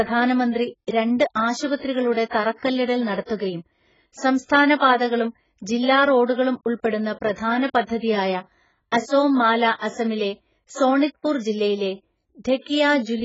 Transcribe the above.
പ്രധാനമന്ത്രി രണ്ട് ആശുപത്രികളുടെ തറക്കല്ലിടൽ നടത്തുകയും സംസ്ഥാന പാതകളും, ജില്ലാ റോഡുകളും ഉൾപ്പെടുന്ന പ്രധാന പദ്ധതിയായ അസോം മാല അസമിലെ സോണിത്പൂർ ജില്ലയിലെ ധെകിയജുലിയിൽ